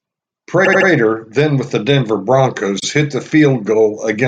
Prater, then with the Denver Broncos, hit the field goal against